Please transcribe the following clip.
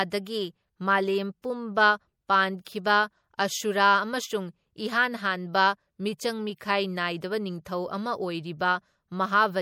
ꯀꯦꯔꯥꯂꯥꯗꯒꯤ ꯃꯂꯦꯝ ꯄꯨꯝꯕ ꯄꯥꯟꯈꯤꯕ ꯑꯁꯨꯔꯥ ꯑꯃꯁꯨꯡ ꯏꯍꯥꯟ ꯍꯥꯟꯕ ꯃꯤꯆꯪ ꯃꯤꯈꯥꯏ ꯅꯥꯏꯗꯕ ꯅꯤꯡꯊꯧ ꯑꯃ ꯑꯣꯢꯔꯤꯕ ꯃꯍꯥꯕꯂꯤꯅꯤ꯫